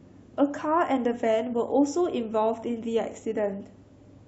a car and a van were also involved in the accident